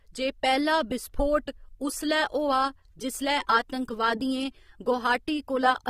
जे पैह्‌‌ला विस्फोट उसलै होआ जिसलै आतंकवादियें गुवाहाटी कोला